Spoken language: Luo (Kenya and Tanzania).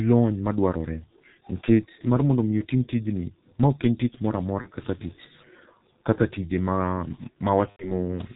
lony madwaroe nikech mar mondo mi otim tijni, ma oken tich moro amora kaka tich mawatimo,